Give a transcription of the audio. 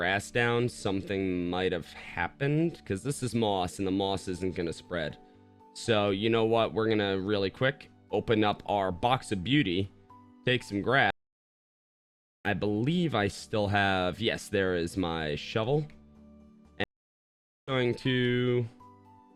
grass down something might have happened because this is moss and the moss isn't gonna spread so you know what we're gonna really quick open up our box of beauty take some grass i believe i still have yes there is my shovel going to